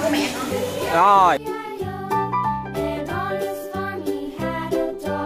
đó. rồi